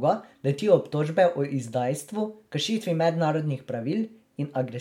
letijo obtožbe o izdajstvu, kršitvi mednarodnih pravil in